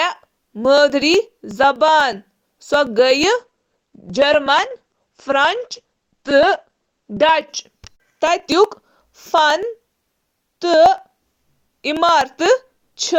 کٔنۍ زبان، کھیٛن، فن تہٕ